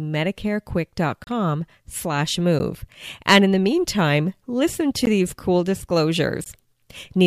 medicarequick.com slash move. And in the meantime, listen to these cool disclosures. Neither